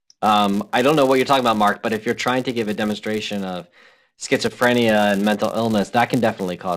Um, I don't know what you're talking about, Marc, but if you're trying to give a demonstration of schizophrenia and mental illness, that can definitely cause